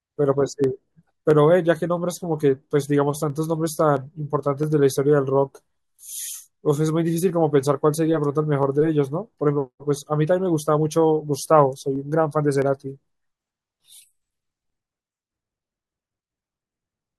Pero pues sí. Pero eh, ya que nombres como que, pues digamos, tantos nombres tan importantes de la historia del rock, pues es muy difícil como pensar cuál sería de pronto el mejor de ellos, ¿no? Por ejemplo, pues a mí también me gustaba mucho Gustavo, soy un gran fan de Cerati.